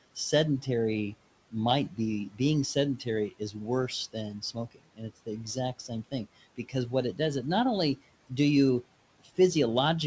sedentary might be being sedentary is worse than smoking and it's the exact same thing because what it does it not only do you physiologically